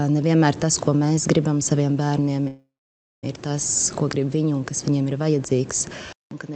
nevienmēr tas, ko mēs gribam saviem bērniem, ir tas, ko grib viņi un kas viņiem ir vajadzīgs. Un ka nevienmēr vajag uzspiest